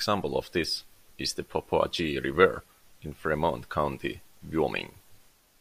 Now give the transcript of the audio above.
example of this is the Popo Agie River in Fremont County, Wyoming.